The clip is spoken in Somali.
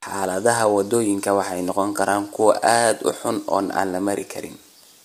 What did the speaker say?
Xaaladaha waddooyinku waxay noqon karaan kuwo aad u xun oo aan la mari karin.